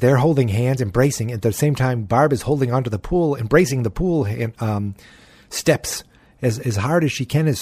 they're holding hands, embracing. At the same time, Barb is holding onto the pool, embracing the pool and eh, um, steps as as hard as she can, as